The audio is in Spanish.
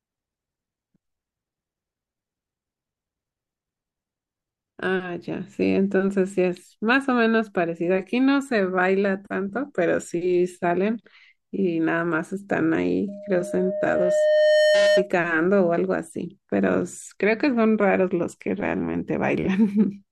Ah, ya, sí, entonces sí es más o menos parecido. Aquí no se baila tanto, pero sí salen y nada más están ahí, creo, sentados platicando o algo así. Pero s- creo que son raros los que realmente bailan,